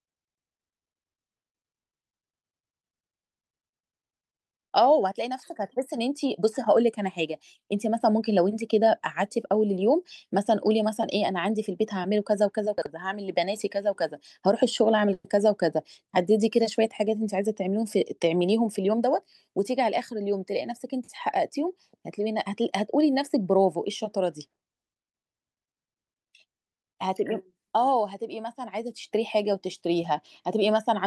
اه وهتلاقي نفسك هتحس ان انت بصي هقول لك انا حاجه انت مثلا ممكن لو انت كده قعدتي في اول اليوم مثلا قولي مثلا ايه انا عندي في البيت هعمله كذا وكذا وكذا هعمل لبناتي كذا وكذا هروح الشغل اعمل كذا وكذا حددي كده شويه حاجات انت عايزه تعمليهم في تعمليهم في اليوم دوت وتيجي على اخر اليوم تلاقي نفسك انت حققتيهم هتلاقي هتل... هتقولي لنفسك برافو ايه الشطاره دي هتبقي اه هتبقي مثلا عايزه تشتري حاجه وتشتريها هتبقي مثلا